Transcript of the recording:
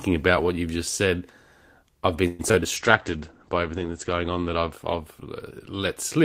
about what you've just said i've been so distracted by everything that's going on that i've i've uh, let slip